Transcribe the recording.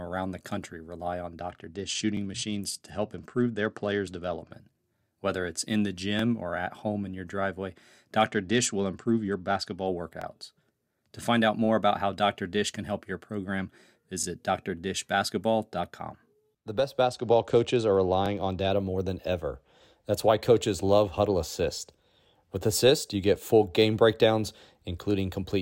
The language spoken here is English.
around the country rely on Dr. Dish shooting machines to help improve their players' development. Whether it's in the gym or at home in your driveway, Dr. Dish will improve your basketball workouts. To find out more about how Dr. Dish can help your program, visit drdishbasketball.com. The best basketball coaches are relying on data more than ever. That's why coaches love Hudl Assist. With Assist, you get full game breakdowns, including complete